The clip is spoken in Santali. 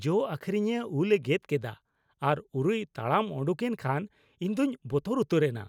ᱡᱚ ᱟᱹᱠᱷᱨᱤᱧᱤᱭᱟᱹ ᱩᱞᱼᱮ ᱜᱮᱫ ᱠᱮᱫᱟ ᱟᱨ ᱩᱨᱩᱭ ᱛᱟᱲᱟᱢ ᱩᱰᱩᱠᱮᱱ ᱠᱷᱟᱱ ᱤᱧ ᱫᱩᱧ ᱵᱚᱛᱚᱨ ᱩᱛᱟᱹᱨ ᱮᱱᱟ ᱾